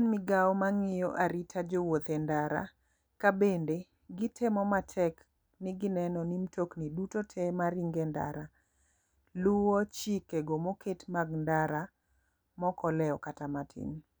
migao mang'iyo arito jowuoth endara ka bende gi temo matek ni gi neno ni mtokni duto te maringo e ndara luwo chikego moketi mag ndara ma ok olewo kata matin.